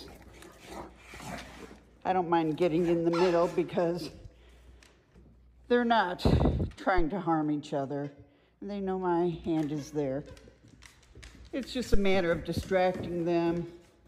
I don't mind getting in the middle because they're not trying to harm each other. they know my hand is there. It's just a matter of distracting them